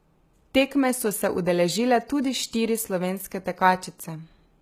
Tekme so se udeležile tudi štiri slovenske tekačice.